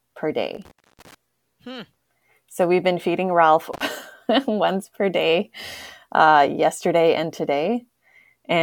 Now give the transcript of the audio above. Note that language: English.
per day. Hmm. So we've been feeding Ralph once per day uh, yesterday and today.